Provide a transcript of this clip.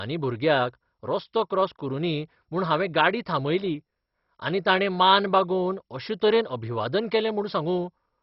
भुरग्याक रस्तो क्रॉस करुनी म्हूण हांवें गाडी थांबयली, आनी ताणे मान बागोवन अशें तरेन अभिवादन केलें म्हूण सांगू,